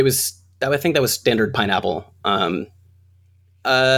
it was I think that was standard pineapple. Um, uh,